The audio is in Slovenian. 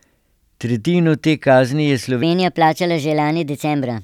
Tretjino te kazni je Slovenija plačala že lani decembra.